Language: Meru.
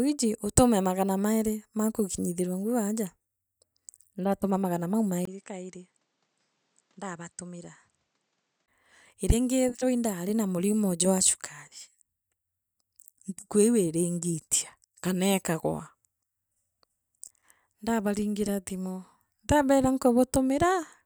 iiji utume magana mairi ma gukinyithirua nguu aaja, ndatuma magana mau mairi kairi, ndabatumira. Iriingiithirwa indari na murimo jwa sukari, ntuku iu iringi itia